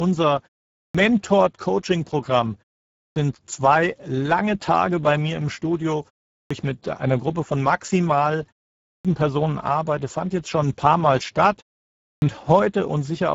unser mentor Coaching Programm, sind zwei lange Tage bei mir im Studio, ich mit einer Gruppe von maximal sieben Personen arbeite, fand jetzt schon ein paar Mal statt. Und heute und sicher